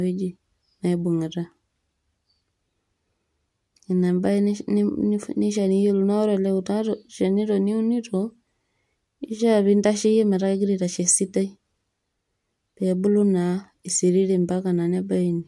wueji naibung'itae, ina ebae nishaa niyiolou, naa ore tenitoni iunito. kifaa nintasheyie metaa kegira aitashe esidai isiriri, mpaka naa nebaya ene.